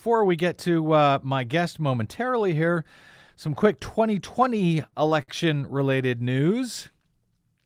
before we get to uh, my guest momentarily here, some quick 2020 election related news.